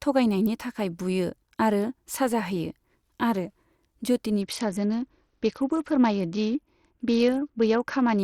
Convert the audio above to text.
थगायनायनि थाखाय बुयो आरो साजा होयो, आरो ज्योतिनि फिसाजोनो बेखौबो फोरमायो दि बेयो बैयाव खामानि